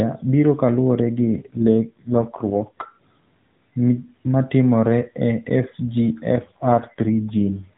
biro kaluwore gi lokeruok mtimore e FGFR3 gene.